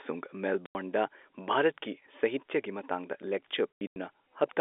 ꯑꯃꯁꯨꯡ ꯃꯦꯜꯕꯣꯔꯟꯗ ꯚꯥꯔꯠꯀꯤ ꯁꯥꯍꯤꯇ꯭ꯌꯒꯤ ꯃꯇꯥꯡꯗ ꯂꯦꯛꯆꯔ ꯄꯤꯗꯨꯅ ꯍꯞꯇꯥ